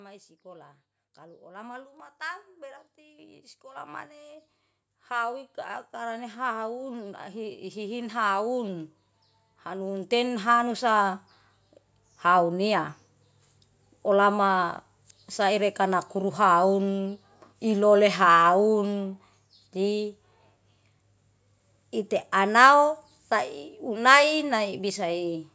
isikola, kalu olama luma taem berarti sikola male haw wika karaneha haun ihihin haun. Hanun ten hanusa hawnia, olama saereka nakuruhaun ilokeha haun i iteanau unai nai bisa i.